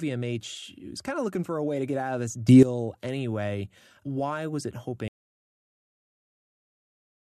LVMH uh, was kind of looking for a way to get out of this deal anyway. Why was it hoping